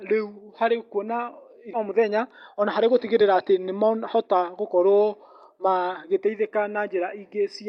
rĩu harĩ kuona irio o mũthenya, ona gũtigĩrĩra atĩ nĩ mahotaga gũkorwo magĩteithĩka na njĩra ingĩ cia